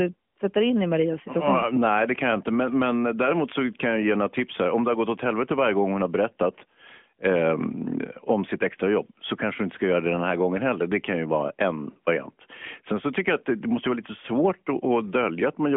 du sätta dig in i Marias situation? Uh, nej, det kan jag inte. Men, men däremot så kan jag ge några tips här. Om det har gått åt helvete varje gång hon har berättat eh, om sitt extrajobb så kanske du inte ska göra det den här gången heller. Det kan ju vara en variant. Sen så tycker jag att det, måste vara lite svårt att, dölja att man